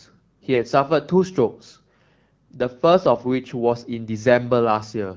he had suffered two strokes the first of which was in December last year